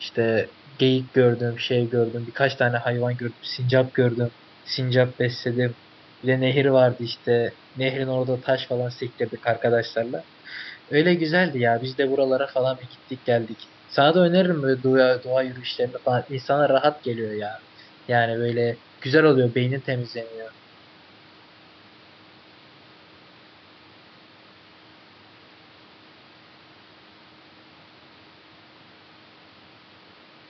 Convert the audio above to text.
İşte geyik gördüm, şey gördüm. Birkaç tane hayvan gördüm. Sincap gördüm. Sincap besledim. Bir de nehir vardı işte. Nehrin orada taş falan sektirdik arkadaşlarla. Öyle güzeldi ya. Biz de buralara falan bir gittik geldik. Sana da öneririm böyle doğa, doğa yürüyüşlerini falan. İnsana rahat geliyor ya. Yani böyle güzel oluyor. Beynin temizleniyor.